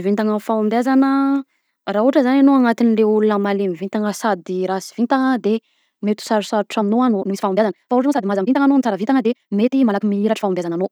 vintana amy fahombiazana, raha ohatra zany anao agnatinle olona malemy vintana sady rasy vintana de mety sarosarotry aminao no no hisy fahombiazana, fa ohatra hoe sady mazambitagna anao no tsara vintagna de mety malaky mihiratra fahombiazagnanao,